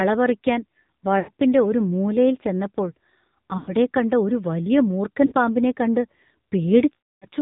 പറിക്കാൻ വളപ്പിന്‍റെ ഒരു മൂലയിൽ ചെന്നപ്പോൾ അവിടെ കണ്ട ഒരു വലിയ മൂർഖൻ പാമ്പിനെ കണ്ട് പേടിച്ച് വിറച്ചു.